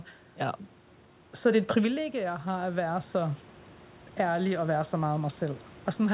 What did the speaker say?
Ja. Så det er et privilegie, jeg har at være så ærlig og være så meget mig selv. Og sådan har